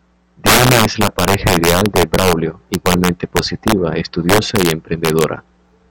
Diana es la pareja ideal de Braulio, igualmente positiva, estudiosa y emprendedora.